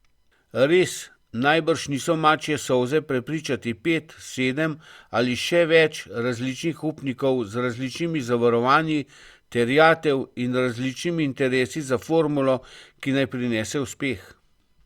Res, najbrž niso mačje solze prepričati pet, sedem ali še več različnih upnikov z različnimi zavarovanji terjatev in različnimi interesi za formulo, ki naj prinese uspeh.